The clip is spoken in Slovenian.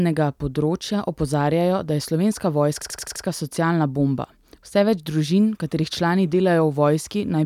področja opozarjajo, da je Slovenska vojska socialna bomba, vse več družin, katerih člani delajo v vojski, naj bi bilo